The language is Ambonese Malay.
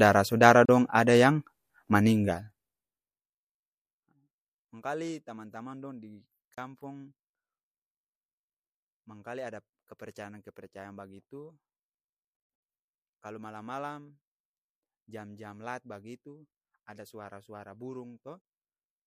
sodara-sodara dong ada yang maninggal. Mangkali tamang-tamang dong di kampong mangkali ada kepercayan-kepercayaan bagitu, kalo malam-malam jam-jam lat bagitu ada suara-suara burung to,